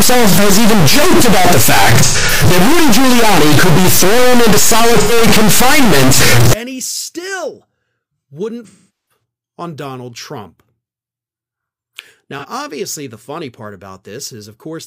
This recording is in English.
himself has even joked about the fact that Rudy Giuliani could be thrown into solitary confinement and he still wouldn't on Donald Trump. Now, obviously, the funny part about this is, of course,